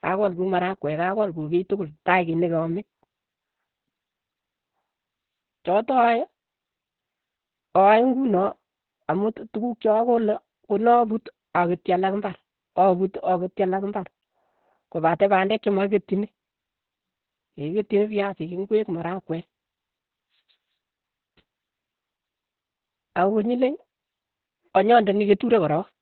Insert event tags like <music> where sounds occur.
akool kuu marakwek akool ku kiy tukul, tai kiy nekeaame, choto aae aae nguno amu tukuk che akole konaput aketchi alak imbar, aput aketchi alak imbar, kopate pande chemakiketchini, <hesitation> kiketchini fiasiik, ingwek, marakwek, akonyile anyandeni keturek korok,